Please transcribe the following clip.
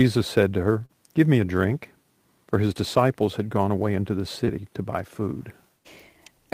Jesus said to her, Give me a drink, for his disciples had gone away into the city to buy food.